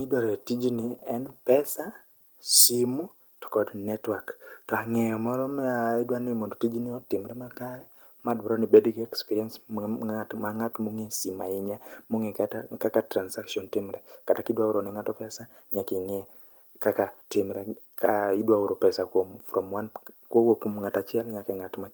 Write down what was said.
midwaro e tijni gin pesa, simu kod network. To ng'eyo moro madwaro mondo tijni otimre makare, ma dwaro ni ibed gi experience mar ng'at mong'eyo simu ahinya mong'eyo kata kaka transaction timore .Kata kidwa oro ne ng'ato pesa nyaka ing'e kaka timre, kidwa oro pesa koa, from one, kowuok kuom ng'at achiel nyaka ng'at